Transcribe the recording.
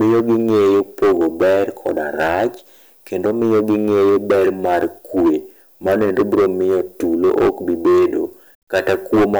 miyo ging'eyo pogo ber koda rach, kendo miyo ging'eyo ber mar kwe. Mano endo biro miyo tulo ok bi bedo, kata kuo